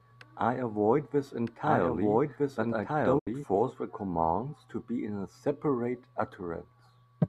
I avoid this entirely, but I don't force the commands to be in a separate utterance.